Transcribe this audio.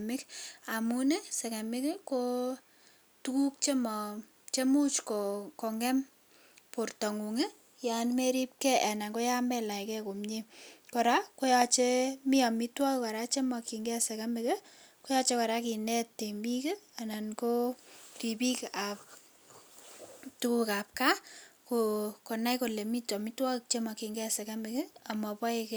amun segemik ko tuguk chemaimuch kongem borta ngung yameripgei anan yamelach gei komie koraaa koyache mi amitwagik koraa chemakin gei sekemik koyache kenetbik anan ko bik ab tuguk ab Kaa konai Kole miten amitwakik chemakingei sekemik amabaekei